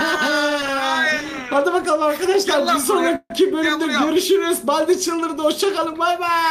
Hadi bakalım arkadaşlar. bir sonraki bölümde görüşürüz. Baldi çıldırdı. Hoşçakalın. Bay bay.